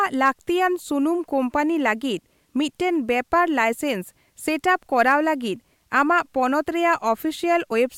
ᱞᱟᱹᱠᱛᱤᱭᱟᱱ ᱥᱩᱱᱩᱢ ᱠᱳᱢᱯᱟᱱᱤ ᱞᱟᱹᱜᱤᱫ ᱢᱤᱫᱴᱟᱝ ᱵᱮᱯᱟᱨ ᱞᱟᱭᱥᱮᱱᱥ ᱥᱮᱴᱼᱟᱯ ᱠᱚᱨᱟᱣ ᱞᱟᱹᱜᱤᱫ, ᱟᱢᱟᱜ ᱯᱚᱱᱚᱛ ᱨᱮᱭᱟᱜ ᱚᱯᱷᱤᱥᱤᱭᱟᱞ ᱳᱭᱮᱵᱽᱥᱟᱭᱤᱴ